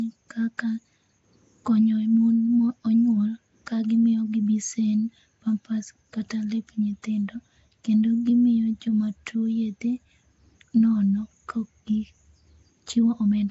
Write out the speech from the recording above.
kaka konyo mon ma onyuol ka gimiyogi bisen pampas kata lep nyithindo kendo gimiyo jomatuo yedhe nono ka okgi chiwo omenda